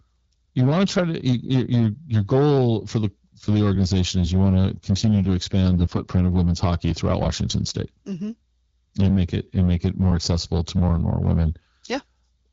you want to try to your your your goal for the for the organization is you want to continue to expand the footprint of women's hockey throughout Washington State mm-hmm. and make it and make it more accessible to more and more women. Yeah.